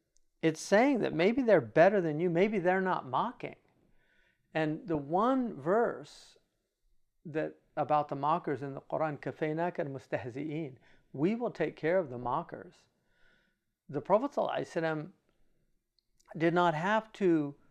it's saying that maybe they're better than you, maybe they're not mocking. And the one verse that about the mockers in the Quran, kafaynak al mustahzi'een, we will take care of the mockers. The Prophet did not have to